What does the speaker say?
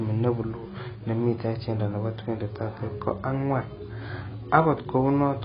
ne buluu, nemiten ajenda nebo 2030 ko angwan, akot kounoton